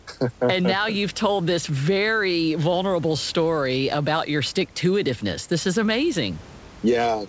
and now you've told this very vulnerable story about your stick to itiveness. This is amazing. Yeah,